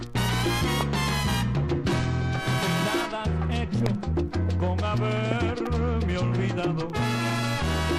Nada hecho con haberme olvidado.